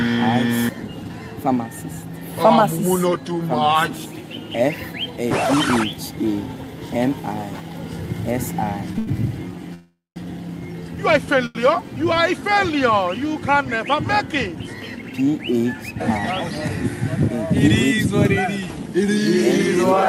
I C. Pharmacist. Pharmacist. Um, oh, not too much. You are a failure. You are a failure. You can never make it. P H I. It is what it is. It is what